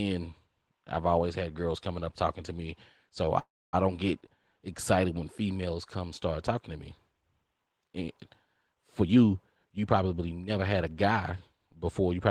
been. I've always had girls coming up talking to me, so I don't get excited when females come start talking to me." And for you, you probably never had a guy before. You